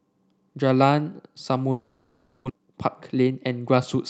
Jalan Samulun Park Lane and Grassroots